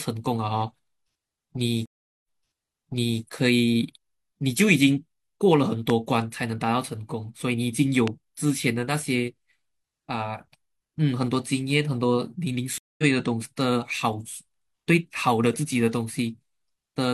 成功了哦，你可以你就已经过了很多关才能达到成功，所以你已经有之前的那些啊、嗯很多经验，很多零零碎碎的东西的好处，对好的自己的东西的